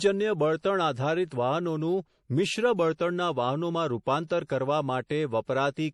બળતણ આધારિત વાહનોનું મિશ્ર બળતણના વાહનોમાં રૂપાંતર કરવા માટે, વપરાતી